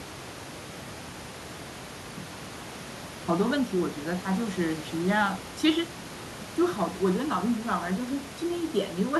好多问题，我觉得他就是实际上其实就好，我觉得脑筋急转弯就是就那一点，你如果